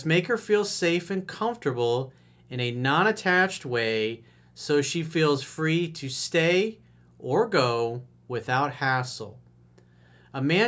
make her feel safe and comfortable in a non attached way so she feels free to stay or go without hassle. A man